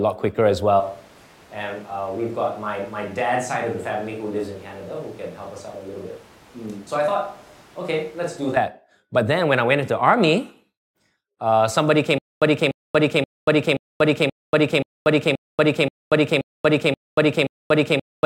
lot quicker as well. And uh, we've got my, my dad's side of the family who lives in Canada who can help us out a little bit. Mm. So I thought, okay, let's do that. But then when I went into army, uh, somebody came